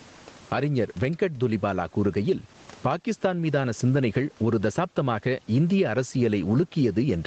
அறிஞர் வெங்கட் துலிபாலா கூறுகையில், பாகிஸ்தான் மீதான சிந்தனைகள் 'ஒரு தசாப்தமாக இந்திய அரசியலை உலுக்கியது'